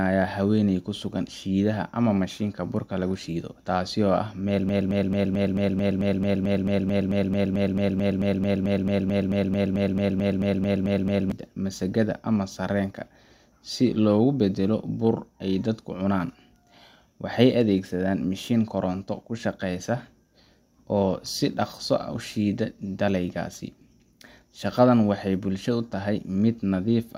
haweeney ku sugan shiidaha ama mishiinka burka lagu shiido, taasoo ah meel galleyda, masagada, ama sarreenka, si loogu beddelo bur ay dadku cunaan. Waxay adeegsanaysaa mishiin koronto ku shaqeeya oo si dhaqso ah u shiidaya dalagyadaas. Shaqadan waxay bulshada u tahay mid naf iyo